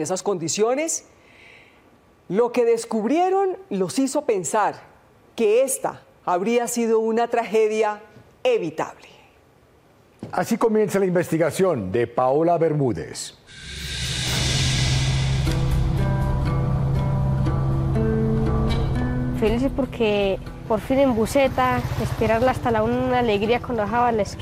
esas condiciones? Lo que descubrieron los hizo pensar que esta habría sido una tragedia evitable. Así comienza la investigación de Paola Bermúdez. Felices porque por fin en buseta, esperarla hasta la una alegría cuando bajaba a la